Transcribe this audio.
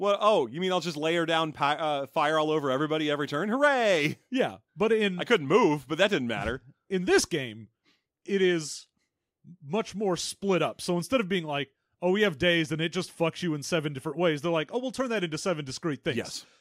What? Oh, you mean I'll just layer down uh, fire all over everybody every turn? Hooray! Yeah, but in I couldn't move, but that didn't matter. In this game, it is much more split up. So instead of being like, oh, we have dazed and it just fucks you in seven different ways, they're like, oh, we'll turn that into seven discrete things. Yes.